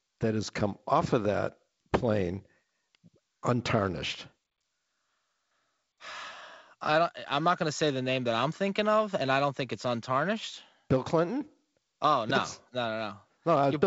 that has come off of that plane untarnished? I don't. I'm not going to say the name that I'm thinking of, and I don't think it's untarnished. Bill Clinton. Oh no, it's, no, no, no, no. Uh, Your Bill